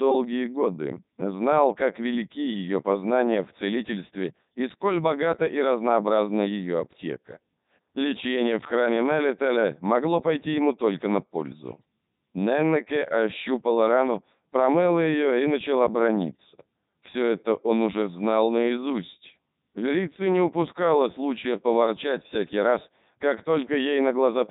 долгие годы, знал, как велики ее познания в целительстве и сколь богата и разнообразна ее аптека. Лечение в храме Мелителя могло пойти ему только на пользу. Неннеке ощупала рану, промыла ее и начала брониться. Все это он уже знал наизусть. Жрица не упускала случая поворчать всякий раз, как только ей на глаза